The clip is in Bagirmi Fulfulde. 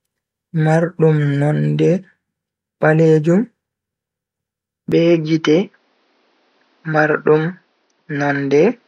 mardum nonde baleejum be gite mardum nonde